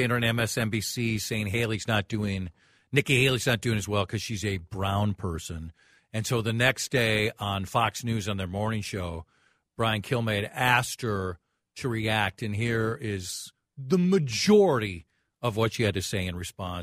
on MSNBC, saying Haley's not doing, Nikki Haley's not doing as well because she's a brown person. And so the next day on Fox News on their morning show, Brian Kilmeade asked her to react. And here is the majority of what she had to say in response